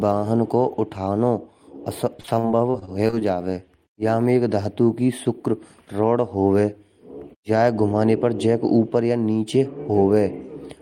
वाहन को उठानो संभव हवु जावे। यमे एक धातु की सिकुर रोड होवे याये घूमाने पर जेक उपर या नीचे होवे।